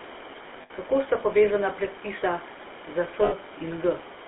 Kako sta povezana predpisa za f in g?